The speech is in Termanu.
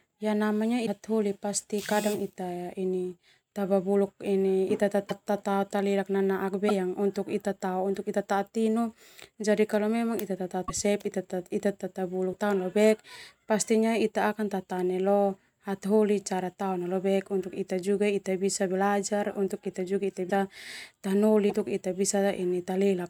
Ita hataholi pasti kadang ita ini tatao talelak sona pasti ita tatane hataholi cara tatao na lo bek supaya ita bisa talelak.